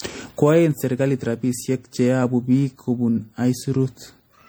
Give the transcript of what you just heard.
Kwaen serikalit rabisiek cheyobu iik kobuun syuruut